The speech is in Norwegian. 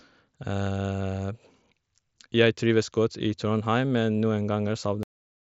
Jeg trives godt i Trondheim, men noen ganger savner